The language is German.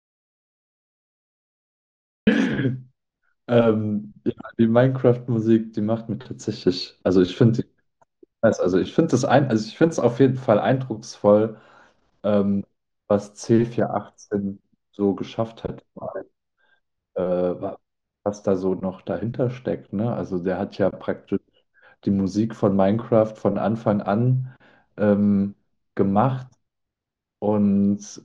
Ähm, ja, die Minecraft-Musik, die macht mir tatsächlich, also ich finde, die- also ich finde das ein, also ich finde es auf jeden Fall eindrucksvoll, ähm, was C418 so geschafft hat, äh, wa- was da so noch dahinter steckt, ne? Also der hat ja praktisch die Musik von Minecraft von Anfang an ähm, gemacht und